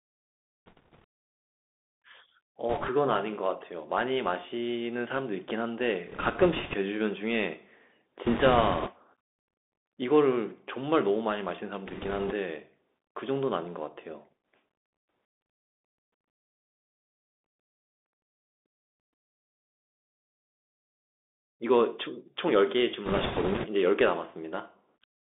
어, 그건 아닌 것 같아요. 많이 마시는 사람도 있긴 한데, 가끔씩 제 주변 중에 진짜 이거를 정말 너무 많이 마시는 사람도 있긴 한데, 그 정도는 아닌 것 같아요. 이거 총, 총 10개 주문하셨거든요? 이제 10개 남았습니다.